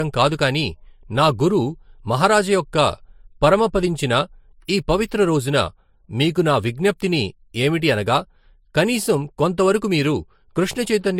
కాదు కానీ నా గురు మహారాజ యొక్క పరమపదించిన ఈ పవిత్ర రోజున మీకు నా విజ్ఞప్తిని ఏమిటి అనగా కనీసం కొంత వరకు మీరు కృష్ణ చైతన్య